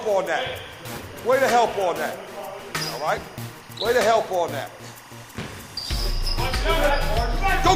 on that. Way to help on that. All right? Way to help on that